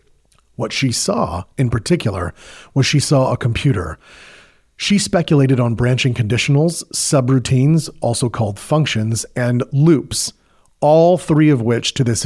What she saw, in particular, was she saw a computer. She speculated on branching conditionals, subroutines, also called functions, and loops, all three of which to this